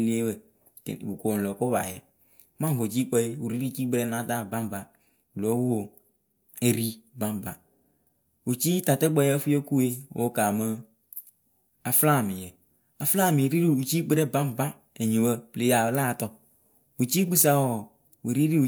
yeri baŋba. wɨcitatɨkpǝ yɨ fɨ yo kue wɨ wɨkamɨ aflaŋyǝ afɨlamɩ ri rɨ wɨciikpǝ rɛŋ baŋba enyipǝ pɨ le yi ya pɨ láa tɔ wɨciikpɨ sa wɔɔ wɨ ri rɨ